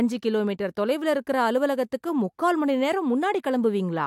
அஞ்சு kilometre தொலைவுல இருக்குற அலுவலகத்துக்கு முக்கால் மணி நேரம் முன்னாடி கெளம்புவீங்களா?